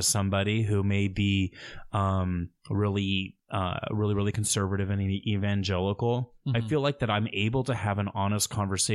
somebody who may be um, really uh, really really conservative and evangelical, mm-hmm. I feel like that I'm able to have an honest conversation